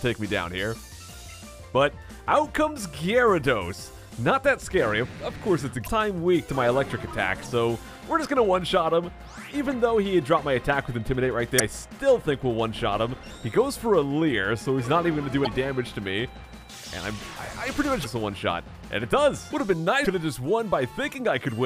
take me down here. But out comes Gyarados. Not that scary. Of course it's a four-time weak to my electric attack, so we're just going to one-shot him. Even though he had dropped my attack with Intimidate right there, I still think we'll one-shot him. He goes for a Leer, so he's not even going to do damage to me. And I'm, I, I pretty much this will one-shot. And it does. Would have been nice could have just won by thinking I could